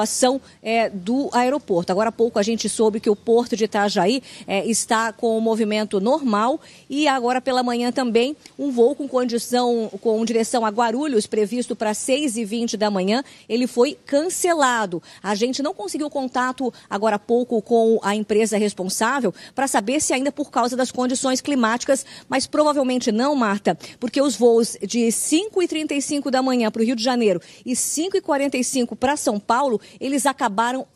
situação é, do aeroporto porto. Agora há pouco a gente soube que o porto de Itajaí é, está com o movimento normal e agora pela manhã também um voo com condição com direção a Guarulhos previsto para 6h20 da manhã, ele foi cancelado. A gente não conseguiu contato agora há pouco com a empresa responsável para saber se ainda é por causa das condições climáticas, mas provavelmente não, Marta, porque os voos de 5h35 da manhã para o Rio de Janeiro e 5h45 para São Paulo, eles acabaram